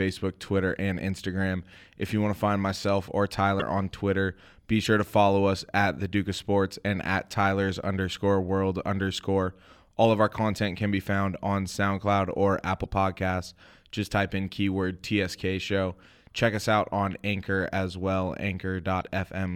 Facebook, Twitter, and Instagram. If you want to find myself or Tyler on Twitter, be sure to follow us at the Duke of Sports and at Tyler's underscore world underscore. All of our content can be found on SoundCloud or Apple Podcasts. Just type in keyword TSK Show. Check us out on Anchor as well, anchor.fm